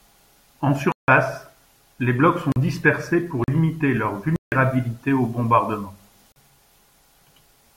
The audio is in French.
En surface, les blocs sont dispersés pour limiter leur vulnérabilité aux bombardements.